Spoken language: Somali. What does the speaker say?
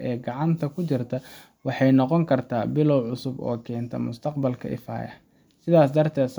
ee gacanta ku jirta waxay noqon kartaa bilow cusub oo keenta mustaqbal ifaya. Sidaas darteed,